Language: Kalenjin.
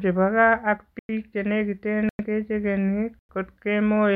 chebo kaa ak biik chenekiten keechekeni kotkemoee